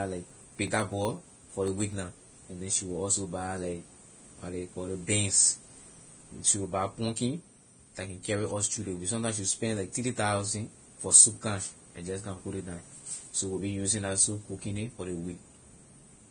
like bitterball for ley week na and then she will also buy like how ley call it beans she will buy pumpkin la can carry us through the week sometime she will spend like three thousand for soup kind and just come put ley down so we will be using la soup cooking it for ley week.